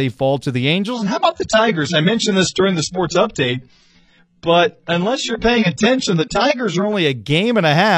fall to the Angels. And how about the Tigers? I mentioned this during the sports update, but unless you're paying attention, the Tigers are only a game and a half